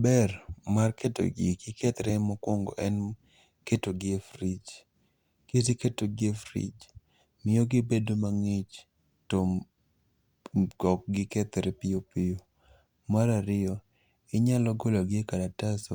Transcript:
maber mar keto gigi kik kethre mokuongo en ketogi e frij. Kiseketogi e frij, miyo gibet mang'ich to , ok gikethre piyo piyo. Marariyo, inyalo gologi e karatas